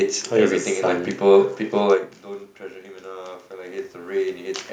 hates everything like people people like don't treasure him enough and he hates the rain hates